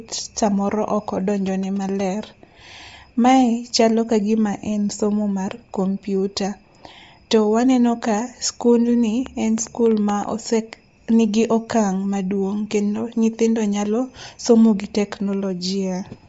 samoro okodonjone maler. Mae chalo kagima en somo mar kompiuta to waneno ka skundni en skul ma nigi okang' maduong' kendo nyithindo nyalo somo gi teknolojia.